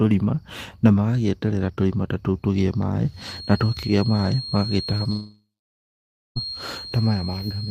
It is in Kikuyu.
tũrima na magagĩeterera tũrima ta tũtũ tũgĩe maĩ na twakĩgĩa maĩ, magagĩtaha ta maya ma ngamĩra.